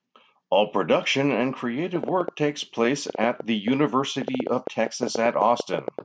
All production and creative work takes place at The University of Texas at Austin.